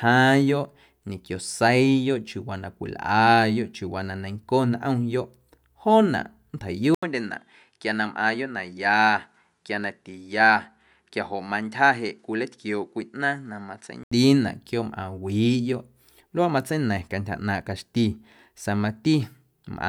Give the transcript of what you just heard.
ntjaaⁿyoꞌ, ñequio seiiyoꞌ, chiuuwaa na cwilꞌayoꞌ, chiuuwaa na neiⁿnco nꞌomyoꞌ joonaꞌ nntjeiꞌyuuꞌndyenaꞌ quia na mꞌaaⁿyoꞌ na ya quia na tiya quiajoꞌ mantyja jeꞌ cwileitquiooꞌ cwii ꞌnaaⁿ na matseindiinaꞌ quiooꞌmꞌaaⁿ wiiꞌyoꞌ luaꞌ matseina̱ⁿ cantyja ꞌnaaⁿꞌ caxti sa̱a̱ mati mꞌaⁿ